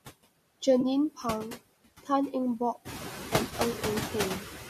Jernnine Pang Tan Eng Bock and Ng Eng Teng